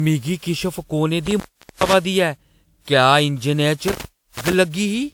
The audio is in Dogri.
मिगी किश फकोने आवा दी ऐ। क्या इंजनै च अग्ग लग्गी ही?